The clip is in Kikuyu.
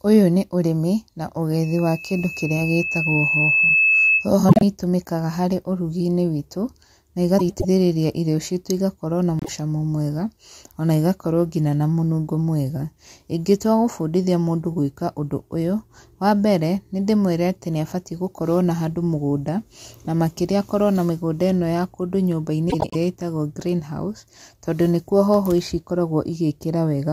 Ũyũ nĩ ũrĩmi, na ũgethi wa kĩndũ kĩrĩa gĩtagwo hoho, hoho nĩ itũmĩkaga harĩ ũrugi-inĩ witũ, na igateithĩrĩria irio citũ igakorwo na mũcamo mwega, ona igakorwo ngina na mũnungo mwega, ingĩtuwa gũbundithia mũndũ gwĩka ũndũ ũyũ, wa mbere nĩ ndĩmwere atĩ nĩ abatiĩ gũkorwo na handũ mũgũnda, na makĩria akorwo na mĩgũnda ĩno ya kũndũ nyũmba-inĩ ĩrĩa ĩtagwo green house, tondũ nĩkuo hoho ici ikoragwo igĩkĩra wega